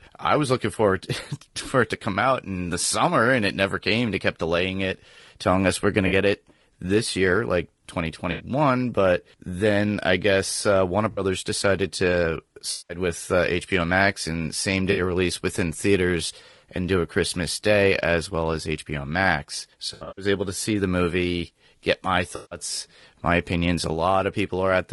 I was looking forward to, for it to come out in the summer, and it never came. They kept delaying it, telling us we're going to get it this year, like 2021. But then I guess uh, Warner Brothers decided to side with uh, HBO Max and same day release within theaters and do a Christmas Day as well as HBO Max. So I was able to see the movie, get my thoughts, my opinions. A lot of people are out